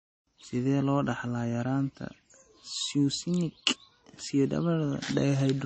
Sidee loo dhaxlaa yaraanta succinic semialdehyde